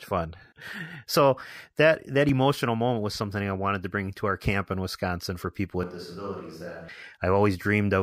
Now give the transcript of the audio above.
fun so that that emotional moment was something i wanted to bring to our camp in wisconsin for people with disabilities that i've always dreamed of